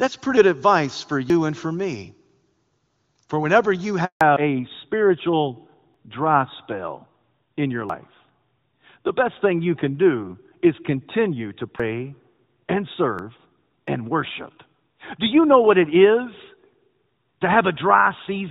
That's pretty good advice for you and for me. For whenever you have a spiritual dry spell in your life, the best thing you can do is continue to pray and serve and worship. Do you know what it is to have a dry season